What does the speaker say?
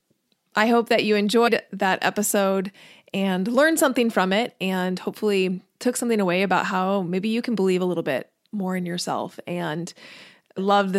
I hope that you enjoyed that episode and learned something from it and hopefully took something away about how maybe you can believe a little bit more in yourself. And love